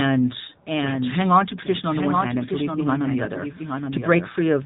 and to, to hang on to tradition on the one hand, and to leave behind on the other,